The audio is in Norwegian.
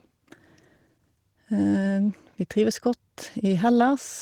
Vi trives godt i Hellas.